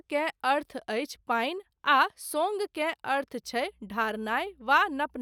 केँ अर्थ अछि पानि आ सोङ्ग केँ अर्थ छै ढारनाय वा